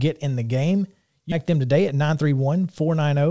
get in the game. You them today at 931 490